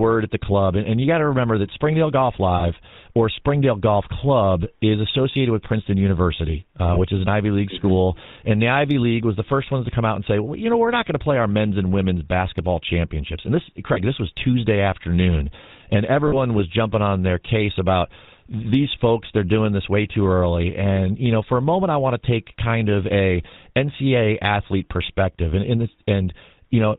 word at the club, and, and you got to remember that Springdale Golf Live or Springdale Golf Club is associated with Princeton University, uh, which is an Ivy League school. And the Ivy League was the first ones to come out and say, well, you know, we're not going to play our men's and women's basketball championships. And this, Kraig, this was Tuesday afternoon, and everyone was jumping on their case about these folks they're doing this way too early and you know for a moment i want to take kind of a ncaa athlete perspective and in this and you know